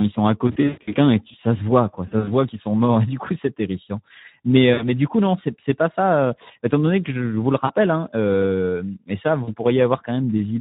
ils sont à côté de quelqu'un et ça se voit, quoi. Ça se voit qu'ils sont morts. Et du coup, c'est terrifiant. Mais, du coup, non, c'est, pas ça. Euh, étant donné que je, vous le rappelle, hein, euh, et ça, vous pourriez avoir quand même des